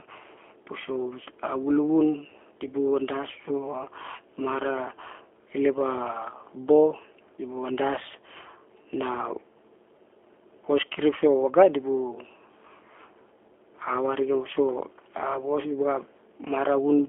Avuluvu dibu vadas